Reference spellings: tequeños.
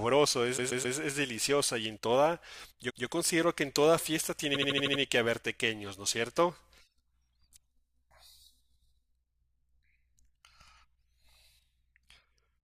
sabroso, es, es deliciosa y en toda, yo considero que en toda fiesta tiene que haber tequeños, ¿no es cierto?